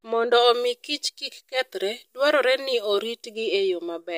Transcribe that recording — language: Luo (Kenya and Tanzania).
Mondo omi Kich kik kethre, dwarore ni oritgi e yo maber.